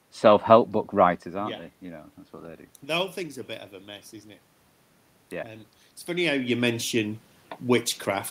self help book writers, aren't they? You know that's what they do. The whole thing's a bit of a mess, isn't it? Yeah. Um, it's funny how you mention witchcraft because